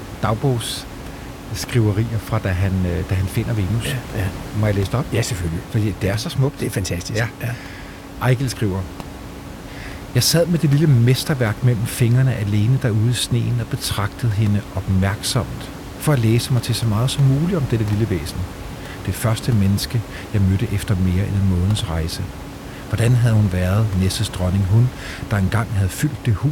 dagbogs skriverier fra, da han, øh, da han finder Venus. Ja, ja. Må jeg læse det op? Ja, selvfølgelig. Fordi det er så smukt. Det er fantastisk. Ja. ja. Eichel skriver, jeg sad med det lille mesterværk mellem fingrene alene derude i sneen og betragtede hende opmærksomt for at læse mig til så meget som muligt om dette lille væsen. Det første menneske, jeg mødte efter mere end en måneds rejse. Hvordan havde hun været, Næsses dronning hun, der engang havde fyldt det hus,